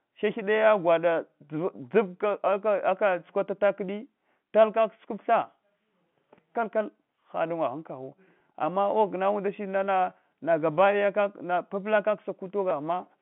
ghihida daya gulada dzap aka dzap aka tsukwataka kidi tal kak sukub tha kalkal hadawanghu kaghu ama ogna undashidma nagabadaya na gabadaya sapila kak saku oga ghama